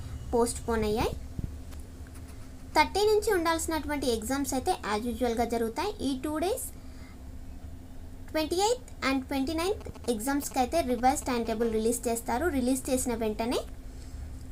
post phone అయ్యాయి thirty నుంచి ఉండాల్సినటువంటి ఎగ్జామ్స్ అయితే యాజ్ యూజువల్గా జరుగుతాయి ఈ two days twenty eighth and twenty ninth ఎగ్జామ్స్కి అయితే రివర్స్ టైం టేబుల్ రిలీజ్ చేస్తారు రిలీజ్ చేసిన వెంటనే